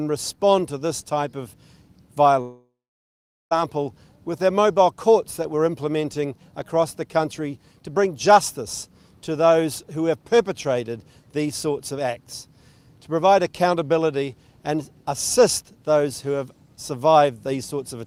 and respond to this type of violence. example, with our mobile courts that we're implementing across the country to bring justice to those who have perpetrated these sorts of acts, to provide accountability and assist those who have survived these sorts of